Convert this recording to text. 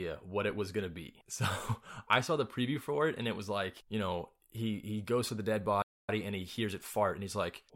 what it was going to be. So I saw the preview for it, and it was like, you know, he he goes to the dead body and he hears it fart, and he's like,